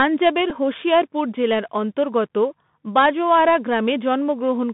পঞ্জাবের হোশিয়ারপুর জেলার অন্তর্গত বাজওয়ারা গ্রামে জন্মগ্রহণ